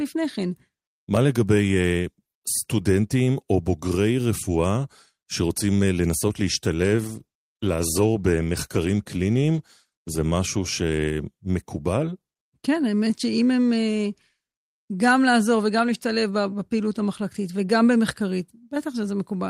לפני כן. מה לגבי uh, סטודנטים או בוגרי רפואה שרוצים אה, לנסות להשתלב, לעזור במחקרים קליניים, זה משהו שמקובל? כן, האמת שאם הם אה, גם לעזור וגם להשתלב בפעילות המחלקתית וגם במחקרית, בטח שזה מקובל.